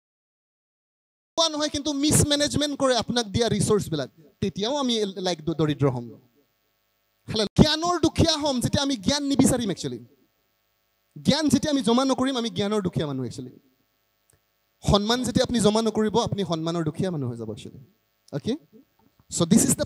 এলেহুয়া নহয় কিন্তু মিসম্যানেজমেন্ট কৰে আপোনাক দিয়া রিসোর্স বিলাক তেতিয়াও আমি লাইক দরিদ্র হম হলে জ্ঞানের হম যেটা আমি জ্ঞান নিবিচারিম একচুয়ালি জ্ঞান যেটা আমি জমা নকৰিম আমি জ্ঞানৰ দুখীয়া মানুহ একচুয়ালি সন্মান যেতিয়া আপুনি জমা নকৰিব আপুনি সন্মানৰ দুখীয়া মানুহ হৈ যাব actually okay so this is the